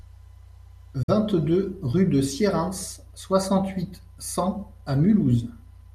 vingt-deux rue de Sierentz, soixante-huit, cent à Mulhouse